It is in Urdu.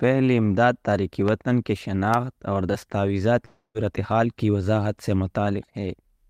پہلے امداد تاریخی وطن کے شناخت اور دستاویزات صورت حال کی وضاحت سے متعلق ہے